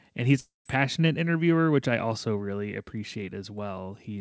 and he's compassionate interviewer which i also really appreciate as well